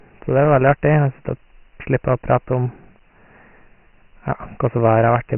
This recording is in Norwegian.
Så det var veldig artig, å sitte og slippe å prate om, ja, koss vær det har vært